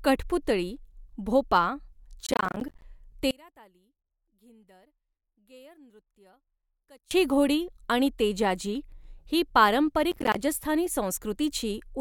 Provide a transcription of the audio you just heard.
कठपुतळी, भोपा, चांग, तेराताली, घिंदर, गेअरनृत्य, कच्छी घोडी आणि तेजाजी, ही पारंपरिक राजस्थानी संस्कृतीची